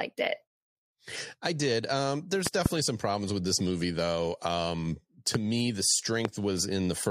liked it. I did. Um, there's definitely some problems with this movie, though. Um, to me, the strength was in the